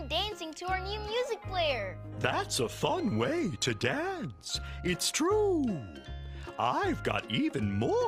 dancing to our new music player. That's a fun way to dance. It's true. I've got even more